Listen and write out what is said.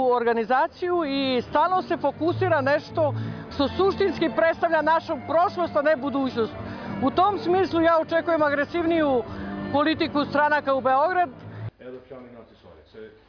organizaciju i stalno se fokusira nešto što suštinski predstavlja našu prošlost, a ne budućnost. U tom smislu ja očekujem agresivniju politiku stranaka u Beograd.